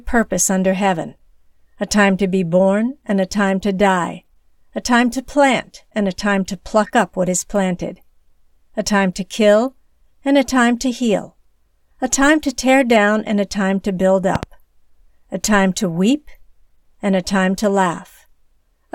purpose under heaven, a time to be born, and a time to die, a time to plant, and a time to pluck up what is planted, a time to kill, and a time to heal, a time to tear down and a time to build up, a time to weep and a time to laugh,